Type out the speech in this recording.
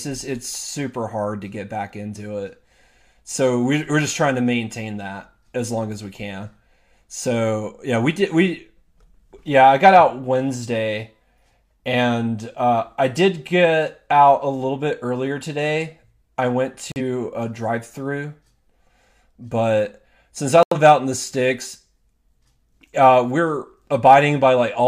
it's super hard to get back into it so we, we're just trying to maintain that as long as we can so yeah we did we yeah i got out wednesday and uh, i did get out a little bit earlier today i went to a drive-through but since i live out in the sticks uh, we're abiding by like all